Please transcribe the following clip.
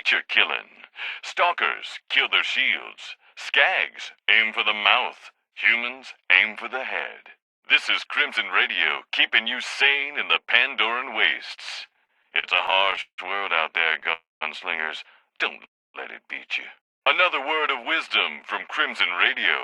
killing. Stalkers, kill their shields. Skags, aim for the mouth. Humans, aim for the head. This is Crimson Radio, keeping you sane in the Pandoran wastes. It's a harsh world out there, gunslingers. Don't let it beat you. Another word of wisdom from Crimson Radio.